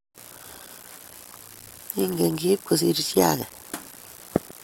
Ingen Kip kosiir chi age